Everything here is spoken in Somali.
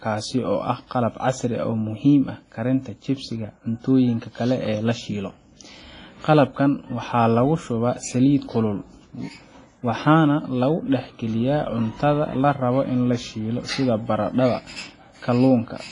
oo ah qalab casri ah oo muhiim ah karinta shibsiga iyo cuntoyinka kale oo lashilo, qalabkan waxaa lagu shuba saliid kulul, waxana lagu dax galiya cuntadha la rawo in lashilo sitha baradatha kalunka